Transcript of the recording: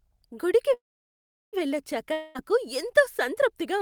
గుడికి వెళ్లొచ్చాక నాకు ఎంతో సంతృప్తిగా